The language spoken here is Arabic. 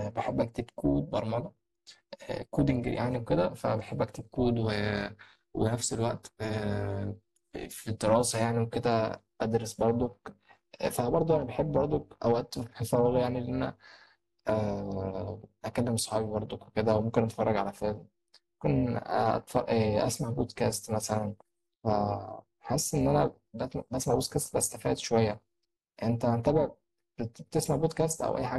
بحب اكتب كود برمجه آه، كودنج يعني وكده فبحب اكتب كود و... ونفس الوقت آه، في الدراسه يعني وكده ادرس برضو فبرضو انا بحب برضو اوقات في فراغي يعني ان انا آه، اكلم صحابي برضو وكده وممكن اتفرج على فيلم ممكن أتفرج أسمع بودكاست مثلا فحاسس إن أنا بت- بسمع بودكاست بستفاد شوية أنت متابع بت- بتسمع بودكاست أو أي حاجة